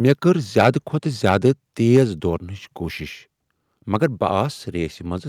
مےٚ کٔر زیادٕ کھۄتہٕ زیادٕ تیز دوٗرنٕچ کوٗشش مگر بہٕ آس ریسِہ منٛز